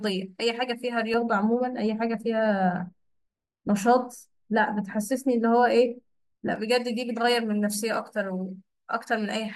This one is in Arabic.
الرياضية أي حاجة فيها رياضة عموما أي حاجة فيها نشاط لا بتحسسني اللي هو ايه لا بجد دي بتغير من النفسية اكتر و... اكتر من اي